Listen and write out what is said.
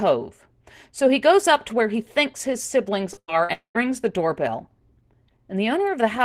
cove. So he goes up to where he thinks his siblings are and rings the doorbell. And the owner of the